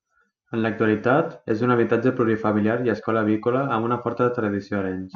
En l'actualitat és un habitatge plurifamiliar i escola avícola amb una forta tradició a Arenys.